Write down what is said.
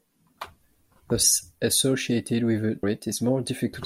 The space associated with a it, is more difficult to